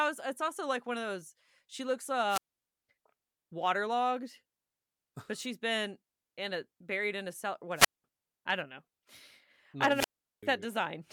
I was it's also like one of those. She looks um waterlogged, but she's been in a buried in a cell. Whatever, I don't know. No, I don't yeah, that yeah. design.